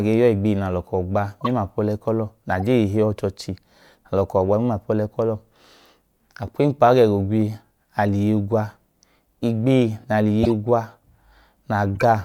agee yọọ igbihi na l’ọkọ gba mẹm’apọlẹ kọlọ najei hei ọchọọchi alọkọ gba mẹmꞌapọlẹ kọlọ, akwẹnkpọa gẹgo gwiye, aliye gwa igbihi na liye giwa naa ga